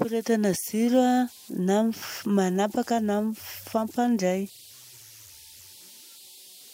Fampiretana jiro a: na mifanapaka na mifampandray.